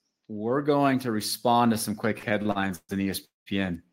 we're going to respond to some quick headlines in ESPN. Nice.